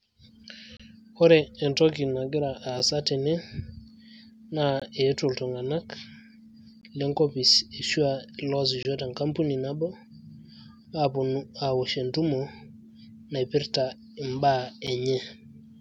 Ore entoki nagira aasa tene, naa eetuo iltung'anak lenkopis ashua iloasisho tenkampuni nabo aapuonu aawosh entumo naipirta imbaa enye.